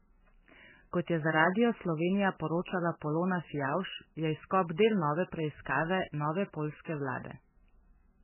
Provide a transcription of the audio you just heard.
Kot je za Radio Slovenija poročala Polona Fijavž, je izkop del nove preiskave nove poljske vlade.